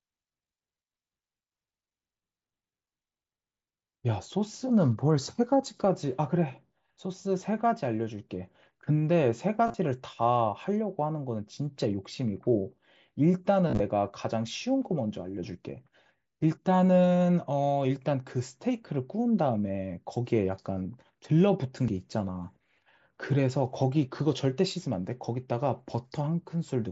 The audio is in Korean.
야, 소스는 뭘 세 가지까지, 아, 그래. 소스 세 가지 알려줄게. 근데 세 가지를 다 하려고 하는 거는 진짜 욕심이고, 일단은 내가 가장 쉬운 거 먼저 알려줄게. 일단은, 어, 일단 그 스테이크를 구운 다음에 거기에 약간 들러붙은 게 있잖아. 그래서 거기, 그거 절대 씻으면 안 돼. 거기다가 버터 한 큰술